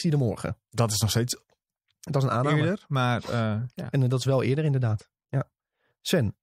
hij er morgen. Dat is nog steeds. Dat is een aanname. Eerder, maar. Eh, ja. En dat is wel eerder, inderdaad. Ja.